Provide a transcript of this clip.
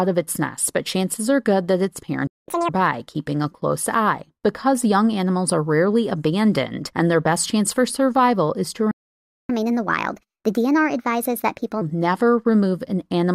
out of its nest, but chances are good that its parents are nearby, keeping a close eye. Because young animals are rarely abandoned and their best chance for survival is to remain in the wild, the DNR advises that people never remove an animal